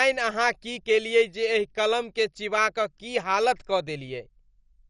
जानि अहाँ की केलयै जे एहि कलमकेँ चिबा कऽ की हालत कऽ देलियै।